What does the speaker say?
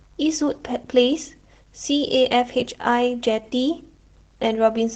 Eastwood pair Place C A F H I Jetty and Robinson